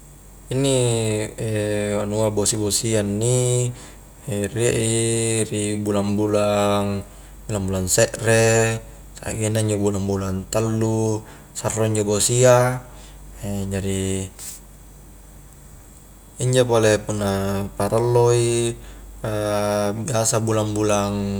Inni anua bosi-bosia inni riek i ri bulang-bulang, bulang-bulang sekre saggenna injo bulang-bulang tallu, sarro injo bosia jari injo pole punna parallo i biasa bulang-bulang